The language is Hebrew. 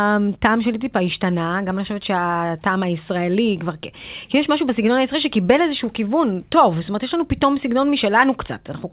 הטעם שלי טיפה השתנה, גם אני חושבת שהטעם הישראלי כבר... כי יש משהו בסגנון הישראלי שקיבל איזשהו כיוון טוב, זאת אומרת, יש לנו פתאום סגנון משלנו קצת, אנחנו